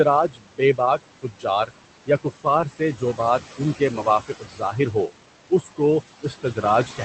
اِسْتِدراج بے باک فُجّاریا کفار سے جوبات ان کے موافق ظاہرہواس کواستدراج کہتے